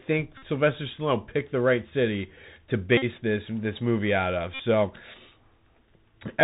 think Sylvester Stallone picked the right city to base this this movie out of. So